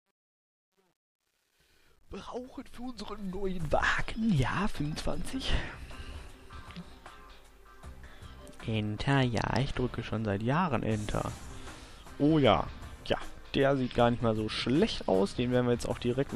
Credits, die wir auch brauchen für unseren neuen Wagen. Ja, 25. Enter, ja, ich drücke schon seit Jahren Enter. Oh ja. Ja, der sieht gar nicht mal so schlecht aus. Den werden wir jetzt auch direkt